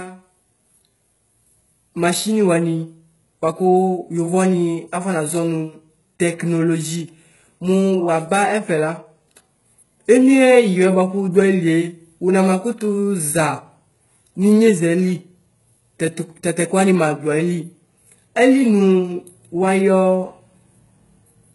mashini wani bʋakʋ yovo wani afɔnazɔ nʋ teknolozi. Mʋ waba ɛfɛla emie ɛyɛ buakʋ wʋdʋ ayilie wʋna makʋza ninyezɛli tatʋ ɛkʋwanu